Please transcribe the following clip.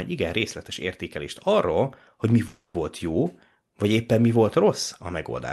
egy igen részletes értékelést arról, hogy mi volt jó, vagy éppen mi volt rossz a